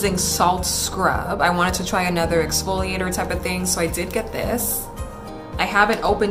salt scrub. I wanted to try another exfoliator type of thing, so I did get this. I haven't opened